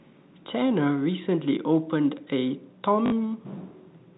Tanner recently opened A Tom